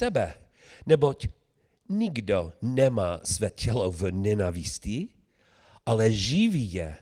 sebe. Neboť nikdo nemá své tělo v nenavisti, ale živí je